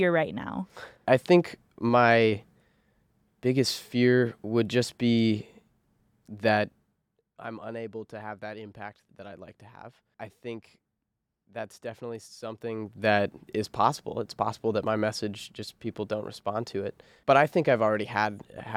fear right now? I think my biggest fear would just be that I'm unable to have that impact that I'd like to have. I think that's definitely something that is possible. It's possible that my message just people don't respond to it. But I think I've already had had